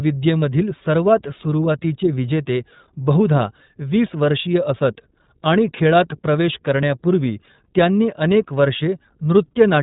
व्यायामविद्येमधील सर्वात सुरुवातीचे विजेते बहुधा वीस वर्षीय असत आणि खेळात प्रवेश करण्यापूर्वी त्यांनी अनेक वर्षे नृत्यनाट्याचा